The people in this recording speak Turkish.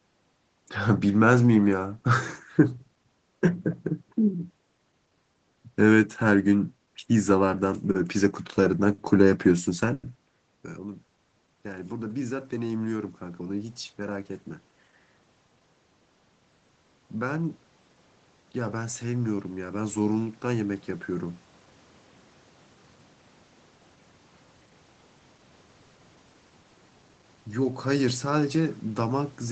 Bilmez miyim ya? Evet her gün pizzalardan böyle pizza kutularından kule yapıyorsun sen. Ve onu yani burada bizzat deneyimliyorum kanka onu hiç merak etme. Ben ya ben sevmiyorum ya ben zorunluluktan yemek yapıyorum. Yok hayır sadece damak